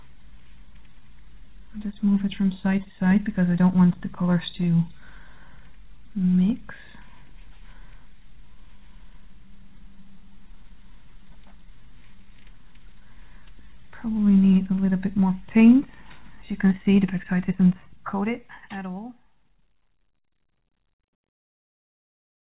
Just move it from side to side because I don't want the colors to mix. Probably need a little bit more paint. As you can see the backside isn't coated at all.